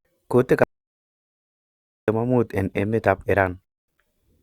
Kutik 25 en emet ap iran.